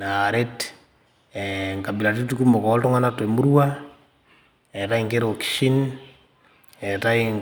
naaret eh nkabilaritin kumok oltung'anak temurua eetae inkera okishin eetae